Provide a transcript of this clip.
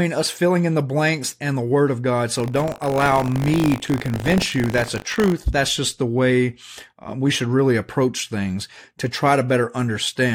us filling in the blanks and the Word of God. So don't allow me to convince you that's a truth. That's just the way um, we should really approach things to try to better understand.